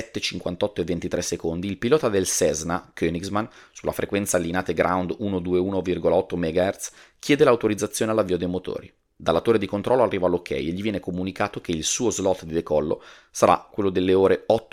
7.58 e 23 secondi, il pilota del Cessna, Königsmann, sulla frequenza Linate Ground 121,8 MHz, chiede l'autorizzazione all'avvio dei motori. Dalla torre di controllo arriva l'ok e gli viene comunicato che il suo slot di decollo sarà quello delle ore